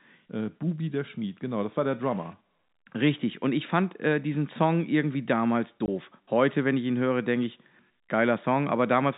Äh, Bubi der Schmied, genau, das war der Drummer. Richtig, und ich fand äh, diesen Song irgendwie damals doof. Heute, wenn ich ihn höre, denke ich, geiler Song, aber damals